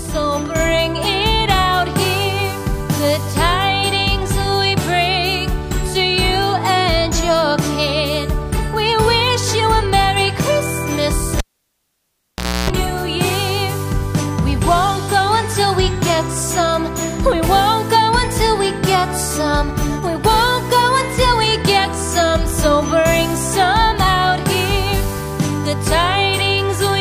So bring it out here. The time.